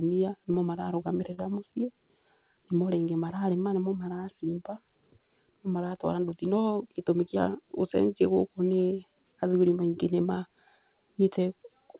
atumia nĩmo mararũgamĩrĩra mũciĩ, nĩmo rĩngĩ mararĩma, nĩmo maracimba nĩmo maratwara nduthi. No gĩtũmi gĩa gũcenjie gũkũ nĩ athuri maingĩ nĩ mathire